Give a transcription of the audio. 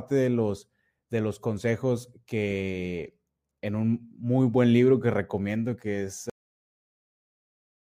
de los, de los consejos que en un muy buen libro que recomiendo, que es